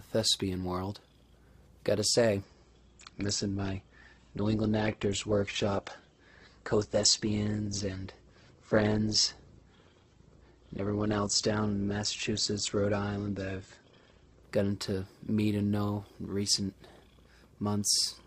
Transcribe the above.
thespian world, gotta say, missing my New England Actors Workshop co thespians and friends and everyone else down in Massachusetts, Rhode Island that I've gotten to meet and know in recent months,